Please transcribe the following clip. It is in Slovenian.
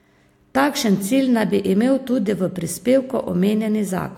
Takšen cilj naj bi imel tudi v prispevku omenjeni zakon.